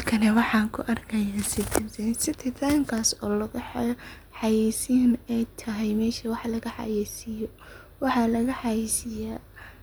Halkani waxaan ku argah citizen citizenkas oo u dahayo xayisi ay tahay a masha ay wax laga xayisiyoh wax laga xayisiya,